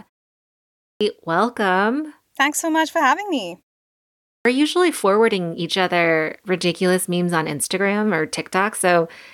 welcome. Thanks so much for having me. usually forwarding each other ridiculous memes on Instagram or TikTok, so